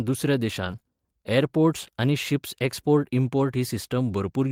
दुसऱ्या देशांत, ऍरपोर्ट्स आनी शिप्स एक्सपोर्ट इम्पोर्ट ही सिस्टम भरपूर